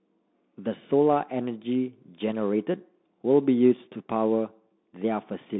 the solar energy generated will be use to power their